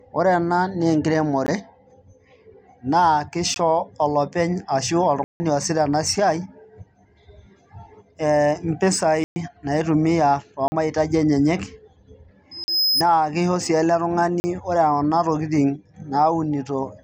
Ore ena naa enkiremore naa kisho olopeny ashu oltung'ani oosita ena siai ee mpisaai naitumia too maitaji enyenak naa kisho sii ele tung'ani oota Kuna tokitin naunito